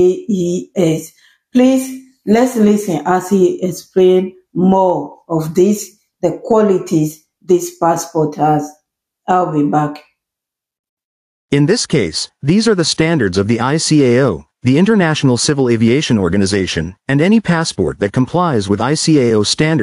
AES. Please let's listen as he explained more of this, the qualities this passport has. I'll be back. In this case, these are the standards of the ICAO, the International Civil Aviation Organization, and any passport that complies with ICAO standards